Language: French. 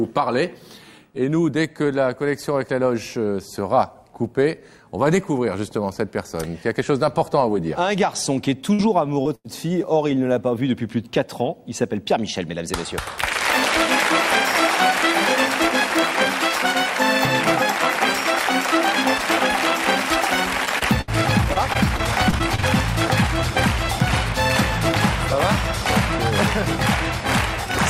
parler. Et nous, dès que la connexion avec la loge euh, sera coupée, on va découvrir justement cette personne qui a quelque chose d'important à vous dire. Un garçon qui est toujours amoureux de cette fille, or il ne l'a pas vue depuis plus de 4 ans. Il s'appelle Pierre Michel, mesdames et messieurs.